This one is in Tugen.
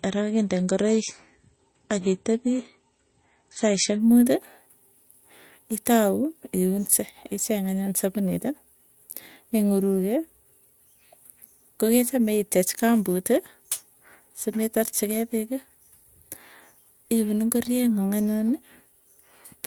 arok inde ingoroik. Akitepii saisyek muuti, itau iunse icheng anyun sapuniti, ing'uruke kokechame itwech kambuti simetarchi kei peeki. Iun ingorie nguung anyuni